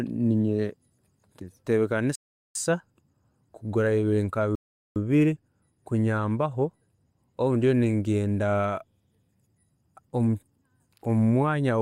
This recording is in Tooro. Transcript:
ninyeteekaniza kugurayo nka bibiri kunyambaho obu ndiyo ningenda omumwanya